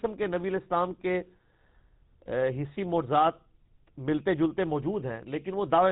کے نبی علیہ السلام کے حصی مرزات ملتے جلتے موجود ہیں لیکن وہ دعوی